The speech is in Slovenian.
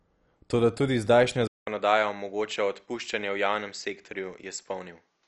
Toda tudi zdajšnja zakonodaja omogoča odpuščanje v javnem sektorju, je spomnil.